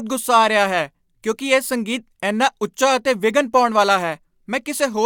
ਗੁੱਸਾ ਆ ਰਿਹਾ ਹੈ ਕਿਉਂਕਿ ਇਹ ਸੰਗੀਤ ਇੰਨਾ ਉੱਚਾ ਅਤੇ ਵਿਘਨ ਪਾਉਣ ਵਾਲਾ ਹੈ। ਮੈਂ ਕਿਸੇ ਹੋਰ